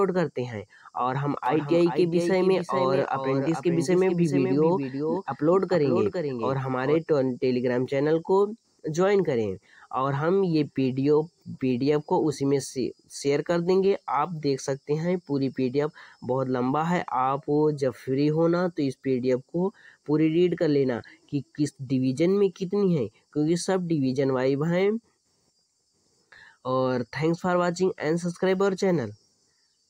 करते हैं और हम आईटीआई के विषय में और अप्रेंटिस के विषय में भी वीडियो अपलोड करेंगे और हमारे टेलीग्राम चैनल को ज्वाइन करें और हम ये पीडीओ पीडीएफ को उसी में से, शेयर कर देंगे आप देख सकते हैं पूरी पीडीएफ बहुत लंबा है आप जब फ्री होना तो इस पीडीएफ को पूरी रीड कर लेना कि किस डिवीज़न में कितनी है क्योंकि सब डिवीज़न वाइब हैं और thanks for watching and subscribe our channel